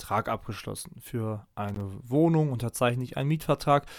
Vertrag abgeschlossen. Für eine Wohnung unterzeichne ich einen Mietvertrag.